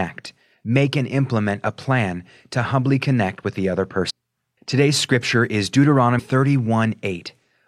connect. Make and implement a plan to humbly connect with the other person. Today's scripture is Deuteronomy 31 8.